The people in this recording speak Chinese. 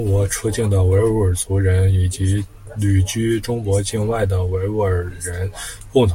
国出境的维吾尔族人以及旅居中国境外的维吾尔人共